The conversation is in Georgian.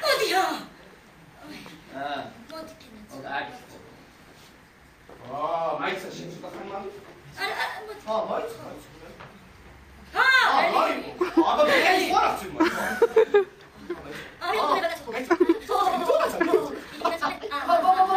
მოდი ა მოდი გენა ო გადი ა მაიცა შენ ცოტა ხარ მამი არა მოდი ა მოიცა